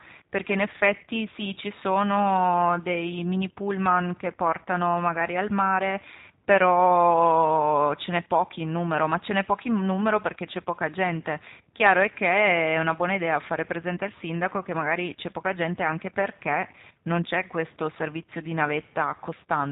perché in effetti sì, ci sono dei mini pullman che portano magari al mare, però ce n'è pochi in numero, ma ce n'è pochi in numero perché c'è poca gente. Chiaro è che è una buona idea fare presente al sindaco che magari c'è poca gente anche perché non c'è questo servizio di navetta costante,